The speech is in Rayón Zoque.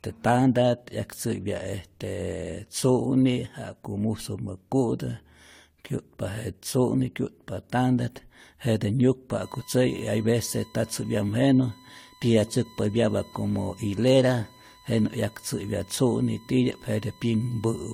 tantat, 'yaktzäpya este tzu'ni ja'ku musumä ku'tä, kyu'tpa je tzu'ni, kyu'tpa tantat, jete nyukpa ja'ku tzä'yu y hay vece nta tzä'pyamä jenä tyiratzäkpa byaba como hilera jenä 'yaktzäpya tzu'ni titya'p jete pyinhpä'pa.